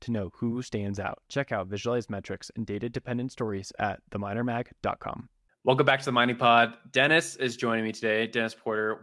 to know who stands out. Check out visualized metrics and data dependent stories at theminermag.com. Welcome back to the Mining Pod. Dennis is joining me today. Dennis Porter,